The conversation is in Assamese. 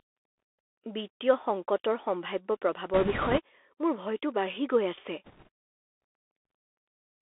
বিত্তীয় সংকটৰ সম্ভাৱ্য প্ৰভাৱৰ বিষয়ে মোৰ ভয়টো বাঢ়ি গৈ আছে।